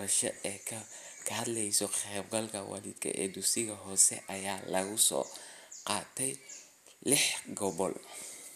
daraasadood ee ka hadlaya ka qaybgalka waalidka ee dugsiyada hoose ayaa laga soo qaatay lix gobol.